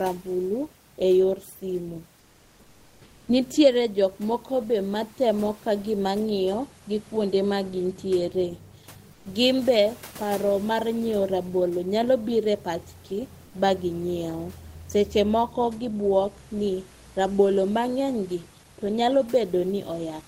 rambulu eyor simu .Nitiere jok moko be ma temo kagima ng'iyo gi kuonde ma gintiere. Gin be paro mar nyiewo rabolo nyalo bire pachgi ba ginyiew. Seche moko gibuok ni rabolo mang'eny gi to nyalo bedo ni oya